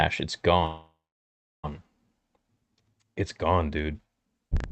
It's gone. It's gone, dude. Yeah. So when I